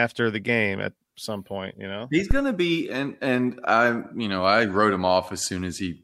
after the game at some point. You know, he's gonna be and and I you know I wrote him off as soon as he